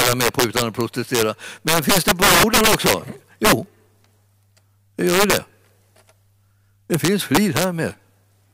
alla med på utan att protestera. Men finns det på jorden också? Jo, det gör ju det. Det finns frid här med.